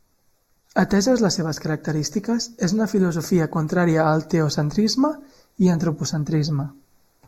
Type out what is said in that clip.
Ateses les seves característiques, és una filosofia contrària al teocentrisme i antropocentrisme.